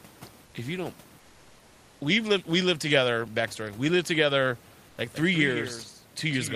if you don't we've lived we lived together, backstory, we lived together like three years, two years ago. Like